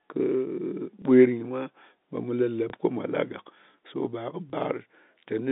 kɨ ɓwer nyɨ mwa, ɓe mu lelep ko mwà la gàk. So ɗa kɨ bar teni